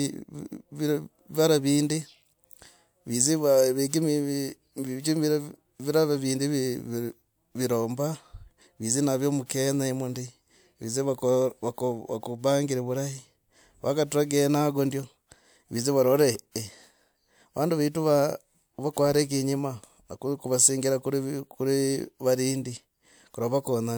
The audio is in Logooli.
vivara vindi vidze veke vivara vindi viromba vidzi navyo mukenya homu ndi vidzo ve vokubangire vurahi vakatura kukenaga ndio. vidze varore eeh, vandu vetu vwo, vwakurega inyuma kurasingira kuri varindi kuravakonya